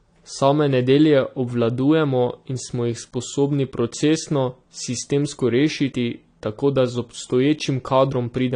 Same nedelje obvladujemo in smo jih sposobni procesno, sistemsko rešiti, tako da z obstoječim kadrom